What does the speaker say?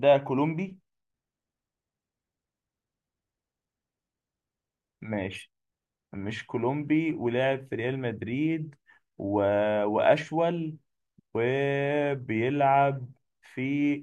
ده كولومبي؟ ماشي مش كولومبي ولعب في ريال مدريد و... وأشول وبيلعب في